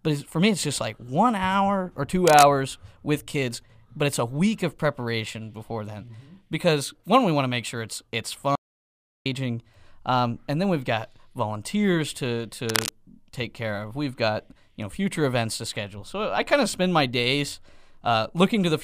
but for me, it's just like one hour or two hours with kids. But it's a week of preparation before then, mm-hmm. because one, we want to make sure it's it's fun engaging, um, and then we've got volunteers to to take care of. We've got you know future events to schedule. So I kind of spend my days uh, looking to the